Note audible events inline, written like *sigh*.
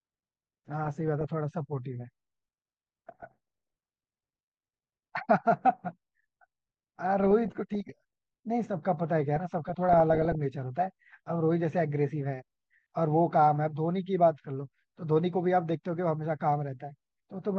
हाँ सही बात है थोड़ा सपोर्टिव है *laughs* हाँ, रोहित को ठीक है नहीं सबका पता है क्या है ना सबका थोड़ा अलग अलग नेचर होता है अब रोहित जैसे एग्रेसिव है और वो काम है अब धोनी की बात कर लो तो धोनी को भी आप देखते हो कि वो हमेशा काम रहता है तो तो